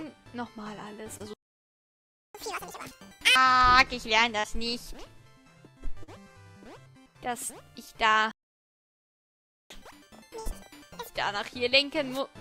nochmal alles. Also viel war es ja nicht, aber... Ah, ich lerne das nicht. Dass ich da nicht... Dass ich danach hier lenken mu